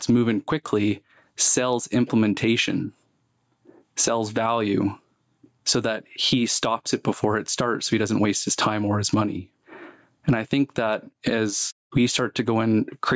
moving quickly sells implementation, sells value, so that he stops it before it starts so he doesn't waste his time or his money. And I think that as we start to go and create